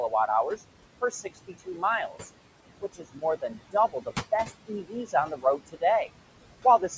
kilowatt hours per 62 miles which is more than double the best EVs on the road today. While this